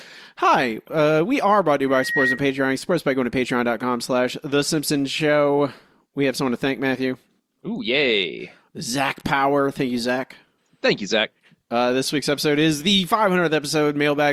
Hi, uh, we are brought to you by Sports and Patreon. Sports by going to patreon.com slash The Simpsons Show. We have someone to thank, Matthew. Ooh, yay. Zach Power. Thank you, Zach. Thank you, Zach. Uh, this week's episode is the 500th episode, Mailbag